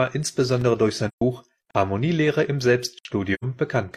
insbesondere durch sein Buch "Harmonielehre im Selbststudium" bekannt